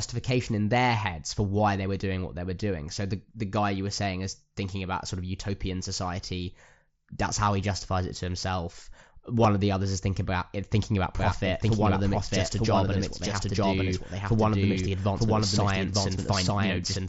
justification in their heads for why they were doing what they were doing so the the guy you were saying is thinking about sort of utopian society that's how he justifies it to himself one of the others is thinking about thinking about profit. For one of them, it's just a job and it's what they have to do. For one of them, it's the advancement of science and find you know just